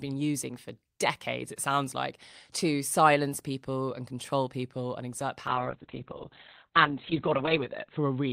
been using for decades, it sounds like, to silence people and control people and exert power over people. And he'd got away with it for a really,